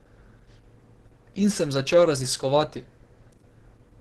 In sem začel raziskovati.